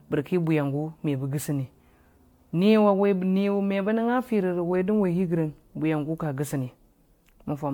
bərki bwi yangu mebə gəsənne ni wa wai ba me bə nəngnga fini rə wer dən wai hi gərəni bwiyangʊ ka gəsənne mən fa'u